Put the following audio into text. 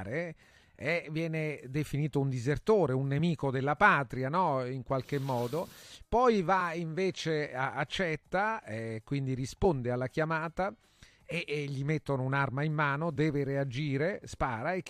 eh, viene definito un disertore, un nemico della patria, no? in qualche modo. Poi va invece, a, accetta, eh, quindi risponde alla chiamata e, e, gli mettono un'arma in mano, deve reagire, spara e